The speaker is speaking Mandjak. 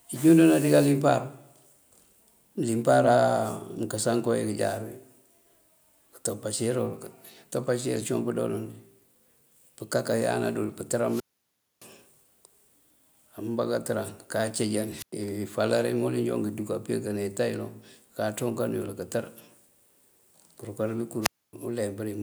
ngëënkurëná ţí káalímpar. Këëlímpáará, amëënkëës kowí këënjáar uwí, këëntopáaciir uwul. Pëëntopáaciir ciiyun pëëndolun pëënkáaká yánándul, pëëntëran Ambá káantëran, këën kaaţíinjan ifalar imul indoo irúka pëëyek dí itáyiloŋ káanţúunkan iyël këëntër umul uwí, këënkur uleemp dí